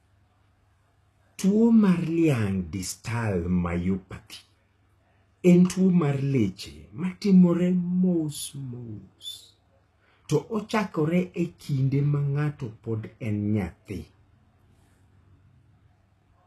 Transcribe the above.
Tuwo mar Laing distal myopathy en tuwo mar leche matimore mos mos, to ochakore e kinde ma ng'ato pod en nyathi.